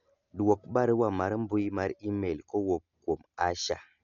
dwok barua mar mbui mar email kowuok kuom Asha